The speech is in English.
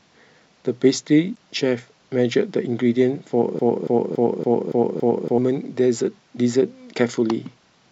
the pastry chef measured the ingredients for a lemon desert dessert carefully